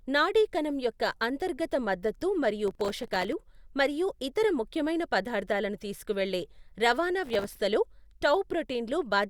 నాడీ కణం యొక్క అంతర్గత మద్దతు మరియు పోషకాలు మరియు ఇతర ముఖ్యమైన పదార్థాలను తీసుకువెళ్ళే రవాణా వ్యవస్థలో టౌ ప్రోటీన్లు